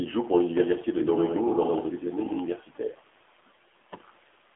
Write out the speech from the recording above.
Il joue pour l'université de l'Oregon lors de ses années universitaire.